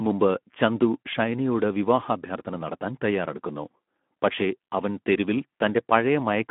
മുമ്പ്, ചന്തു ഷൈനയോട് വിവാഹാഭ്യർത്ഥന നടത്താൻ തയ്യാറെടുക്കുന്നു, പക്ഷേ അവൻ തെരുവിൽ തന്റെ പഴയ